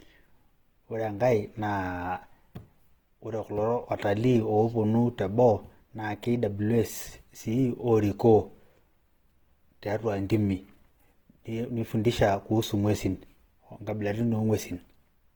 Ore enkae, naa ore kulo watalii ooponu teboo, naa KWS sii oorikoo tiatu intimi, nifundisha inaipirta ing'uesin naapaashipaasha